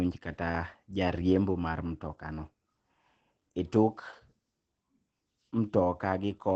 kata jariembo mar mtokano. E tok mtoka gi